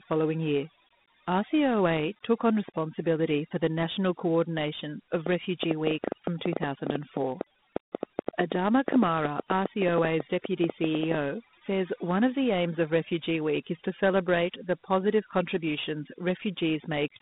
following year. RCOA took on responsibility for the national coordination of Refugee Week from 2004. Adama Kamara, RCOA's deputy CEO, says one of the aims of Refugee Week is to celebrate the positive contributions refugees make